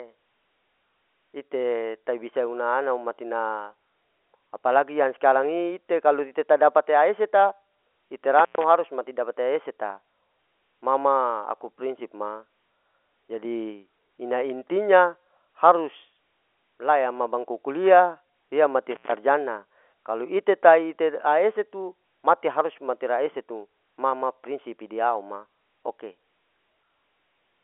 ite tahe bisa una ana um matina apa lagi yang sekarang. i ite kalu ite tadapat tea eseta, ite rana harus dapat mati tea ese ta, ma ma aku prinsip ma jadi ina intinya harus lea ma bangku kulia pea mati sarjana, kalu ite tahi iter aesi tu. mati harus mater raese tu, ma ma prisip ide au ma, oke.